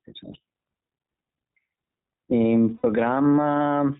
certo. In programma,